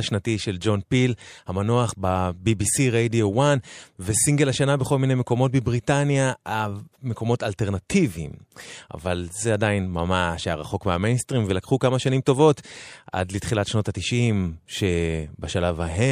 השנתי של ג'ון פיל, המנוח ב-BBC רדיו 1, וסינגל השנה בכל מיני מקומות בבריטניה, מקומות אלטרנטיביים. אבל זה עדיין ממש היה רחוק מהמיינסטרים, ולקחו כמה שנים טובות עד לתחילת שנות ה-90, שבשלב ההן